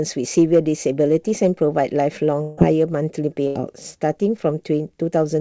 with severe disabilities and provides lifelong higher monthly payouts starting from twin two thousand